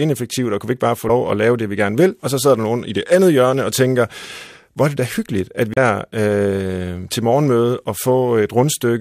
ineffektivt, og kan vi ikke bare få lov at lave det, vi gerne vil? Og så sidder der nogen i det andet hjørne og tænker, hvor er det da hyggeligt, at vi her øh, til morgenmøde og få et rundstykke,